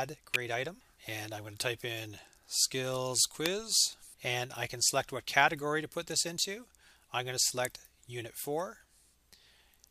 grade item, and I'm going to type in skills quiz, and I can select what category to put this into. I'm going to select Unit 4.